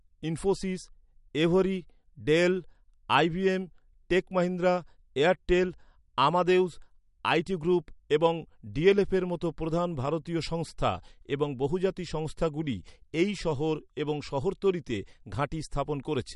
Infosys, Avery, Dell, IBM, tech Mahindra, Airtel, Amadeus IT group এবং ডিএলএফের মতো প্রধান ভারতীয় সংস্থা এবং বহুজাতিক সংস্থাগুলি এই শহর এবং শহরতলিতে ঘাঁটি স্থাপন করেছে।